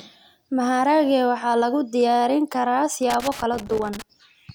Maharage waxaa lagu diyaarin karaa siyaabo kala duwan.